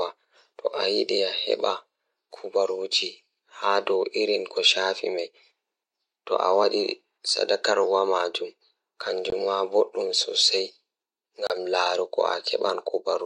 Ko yowita sabu, animal ɗiɗi waawi jaɓɓude laamɗe e nguurndam ngal. Kono, ɓe waawi waajude sabu ko no fayde e jengɗe ngal, ko fiyaangu ngal